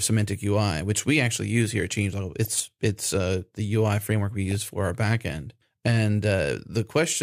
Semantic UI, which we actually use here at Change. It's it's uh, the UI framework we use for our backend. And uh, the question